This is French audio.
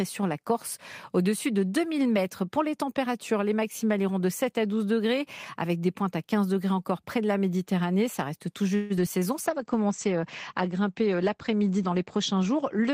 et sur la Corse au-dessus de 2000 mètres. Pour les températures, les maximales iront de 7 à 12 degrés avec des pointes à 15 degrés encore près de la Méditerranée. Ça reste tout juste de saison. Ça va commencer euh, à grimper euh, l'après-midi dans les prochains jours. Le